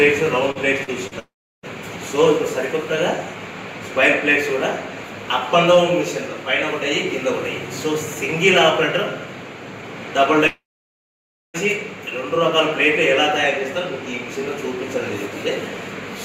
plates round plates చూస్తుంటాము so ఇప్పుడు సరికొత్తగా స్క్వైర్ ప్లేట్స్ కూడా అప్ అండ్ డౌన్ మిషన్ పైన ఒకటి కింద ఒకటి సో సింగిల్ ఆపరేటర్ డబుల్ మనిషి రెండు రకాల ప్లేట్లు ఎలా తయారు చేస్తారు మీకు ఈ మిషన్లో చూపించడం జరుగుతుంది